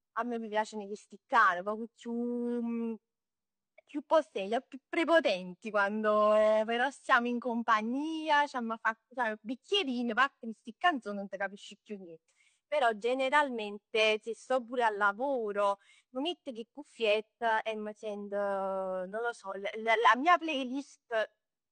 A me m' piaceno chisticcà, nu poc chiù. Chiù possenti, chiù prepotenti quando, però stiamo in compagnia, c'amma fa, sai, nu bicchierino, parteno sti canzon e nun s'capisce chiù niente. Però generalmente se sto pure a lavoro, m' mett cu 'e cuffiette e m'sent, non lo so. L- l- la mia playlist